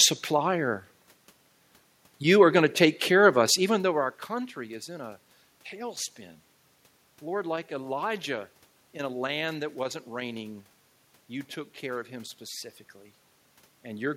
supplier. You are going to take care of us, even though our country is in a tailspin. Lord, like Elijah in a land that wasn't raining, you took care of him specifically. And you're